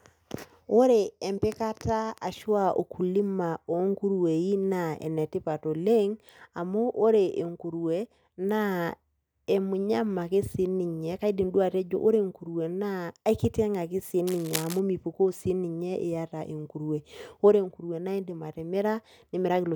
Ore empikata ashu ukulima ongurueni na enetipat oleng amu ore enkurue na e munyama ake sininye, kaidim nai atejo ore nkurueni na aikiteng aisinye amu mipukoo iyata enkurue, ore enkurue naindim atimira nimiraki